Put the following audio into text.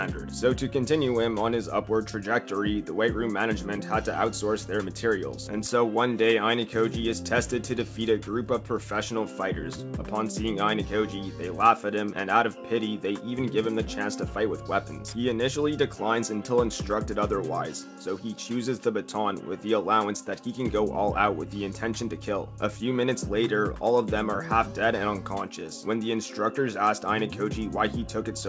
standard. So to continue him on his upward trajectory, the White Room management had to outsource their materials. And so one day Ayanokoji is tested to defeat a group of professional fighters. Upon seeing Ayanokoji, they laugh at him and out of pity, they even give him the chance to fight with weapons. He initially declines until instructed otherwise, so he chooses the baton with the allowance that he can go all out with the intention to kill. A few minutes later, all of them are half dead and unconscious. When the instructors asked Ayanokoji why he took it so